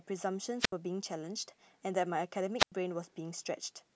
presumptions were being challenged and that my academic brain was being stretched